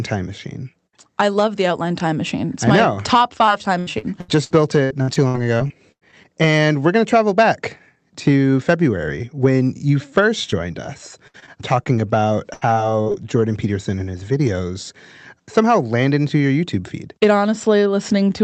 time machine. I love the outline time machine. It's I my know. top five time machine. I just built it not too long ago, and we're gonna travel back to February when you first joined us, talking about how Jordan Peterson and his videos somehow land into your YouTube feed. It honestly, listening to